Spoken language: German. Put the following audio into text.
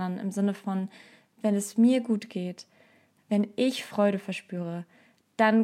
sondern im Sinne von, wenn es mir gut geht, wenn ich Freude verspüre, dann